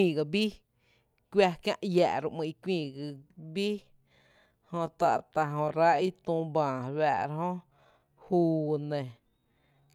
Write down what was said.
ga bíí: kuⱥ kiä’ iää’ ri’ ‘mý’n i kuïï ga bíí, jö tá jö ráá’ i tüü bää re fáá’ra jö, juu nɇ,